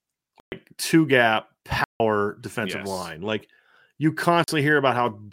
like two gap power defensive yes. line. Like you constantly hear about how